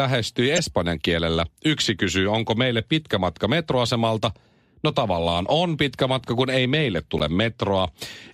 lähestyi espanjan kielellä. Yksi kysyy, onko meille pitkä matka metroasemalta. No tavallaan on pitkä matka, kun ei meille tule metroa.